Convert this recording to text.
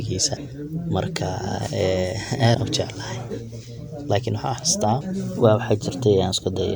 sheegeysa, markaa ee aad ayan ujeclahay, laakiin waxaan xasustaa waa waxa jirtay an iskuday